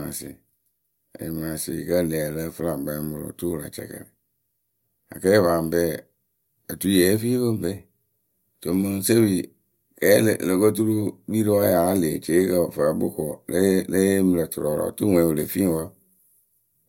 nyɩmaasɩɩ anyɩmasɩɩ kǝ́ ŋlë ǝ lǝ́ǝ fɨ lä kpɛɛmʊrʊ otu wǝ la cɛkɛ. akɛɛ paa ŋpe otui yée fii pɨ ŋpe to mɨŋ sepi kɛɛ le- lo ko turu kpii rɨ wayaa wǝ́ e lee ci eyeekǝ wɔ fǝǝ kpɨ ko wɔ lée yee lée yee mɨ lǝ̈ tu rɔɔrɔw otu ŋwe wɨ le fii ŋwɨ wǝǝ